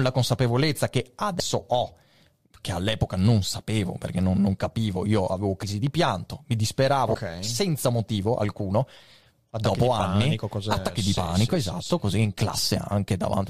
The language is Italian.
la consapevolezza che adesso ho, che all'epoca non sapevo perché non, non capivo, io avevo crisi di pianto, mi disperavo okay. senza motivo alcuno, Attacchi dopo anni, panico, attacchi di sì, panico, sì, esatto, sì, così in classe anche davanti,